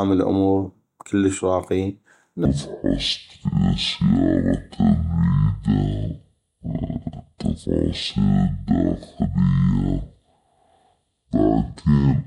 الامور كلش راقي نفحص اذا سياره تبريده تفاصيله الداخليه بعدين